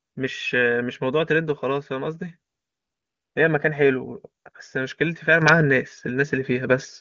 مش مش موضوع ترند وخلاص فاهم قصدي هي مكان حلو بس مشكلتي فعلا معاها الناس الناس اللي فيها بس